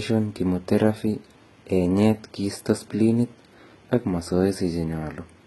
chemotherapy, enyeet kisto spleenit ak masoesi chenyolu